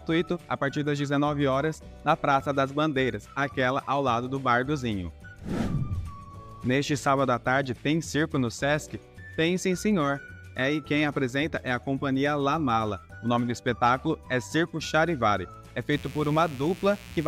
gratuito a partir das 19 horas na Praça das Bandeiras, aquela ao lado do Bar do Zinho. Neste sábado à tarde tem circo no Sesc? Tem sim, senhor. É e quem apresenta é a companhia La Mala. O nome do espetáculo é Circo Charivari é feito por uma dupla que